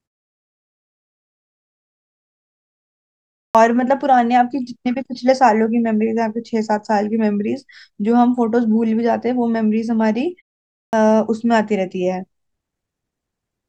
और मतलब पुराने आपकी जितने भी पिछले सालों की मेमोरीज हैं आपके छह सात साल की मेमोरीज जो हम फोटोज भूल भी जाते हैं वो मेमोरीज हमारी आ, उसमें आती रहती है